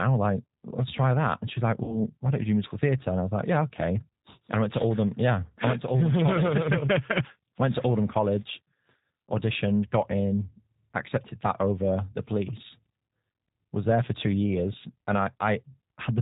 now. Like, let's try that. And she was like, well, why don't you do musical theatre? And I was like, yeah, okay. And I went to Oldham. Yeah, I went to Oldham College. went to Oldham College, auditioned, got in, accepted that over the police was there for two years, and I, I had the